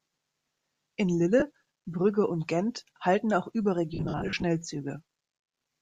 In Lille, Brügge und Gent halten auch überregionale Schnellzüge.